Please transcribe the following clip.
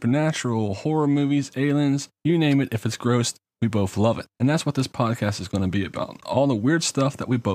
supernatural, horror movies, aliens, you name it. If it's gross, we both love it. And that's what this podcast is going to be about all the weird stuff that we both